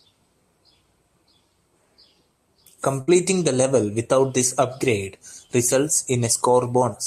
Completing the level without this upgrade results in a score bonus.